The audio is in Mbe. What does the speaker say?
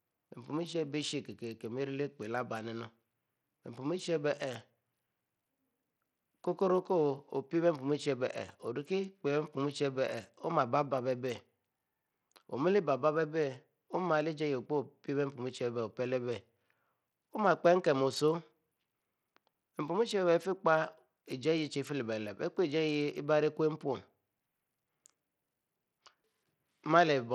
be pom eche bépon eche abiyie eshe ikemekam éri lepeye pèye ikokoro ko peye be mpom echie oriki peye be mpom echie ó mele bab bab abiyie ó malejie ayie opeyie ko pelebiyie, oma keri emkam oser be pon eche, bipeyie ejie aɦ eri eri lebilep, ebri ekumpny ò marr lebum